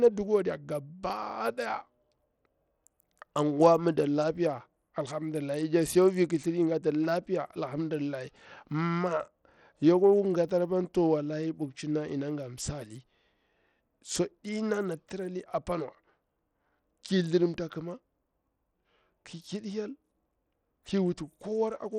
dukuwa diya gabadaya anguwa mi nda lapiya alhamdulillahi, ijakti si akwa vir kithir i gati lafiya alhamdulillahi, mi yakwa nga tari apani to ya bukahi i gatti msali, su aɗi nati ana trali apan wa, ki thrimta kimaila kiɗi hyel ki wut kowa akwa